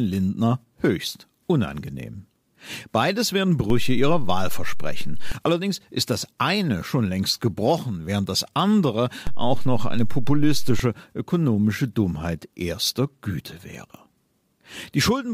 Lindner höchst unangenehm. Beides wären Brüche ihrer Wahlversprechen. Allerdings ist das eine schon längst gebrochen, während das andere auch noch eine populistische ökonomische Dummheit erster Güte wäre. Die